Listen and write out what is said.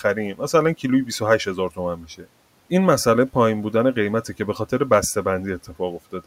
بخریم مثلا کیلویی 28 هزار تومن میشه این مسئله پایین بودن قیمته که به خاطر بسته‌بندی اتفاق افتاده